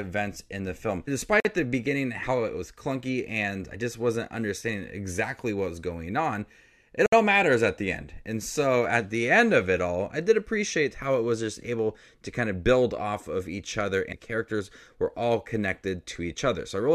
events in the the film. Despite the beginning, how it was clunky and I just wasn't understanding exactly what was going on, it all matters at the end. And so at the end of it all, I did appreciate how it was just able to kind of build off of each other and characters were all connected to each other. So I really